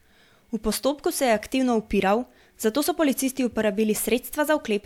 V postopku se je aktivno upiral, zato so policisti uporabili sredstva za vklepanje